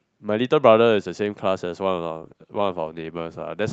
my little brother is the same class as one of our one of our neighbours ah that's